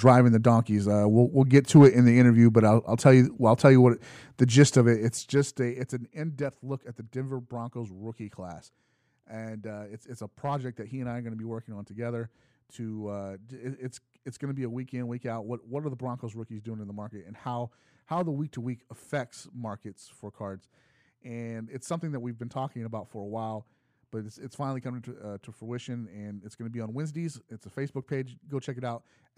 "Driving the Donkeys." Uh, we'll we'll get to it in the interview, but I'll, I'll tell you well, I'll tell you what the gist of it. It's just a it's an in depth look at the Denver Broncos rookie class, and uh, it's it's a project that he and I are going to be working on together to uh, it's it's going to be a week in week out. What what are the Broncos rookies doing in the market, and how how the week to week affects markets for cards, and it's something that we've been talking about for a while. But it's, it's finally coming to, uh, to fruition, and it's going to be on Wednesdays. It's a Facebook page. Go check it out